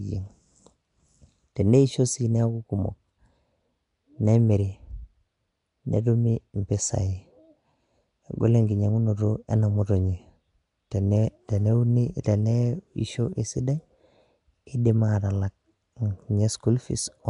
nikiyieng, teneisho sii neeku kumok, nemiri netumi mpisai, egol enkinyiangunoto ena motonyi, teneisho esidai idim aatalak ninye school fees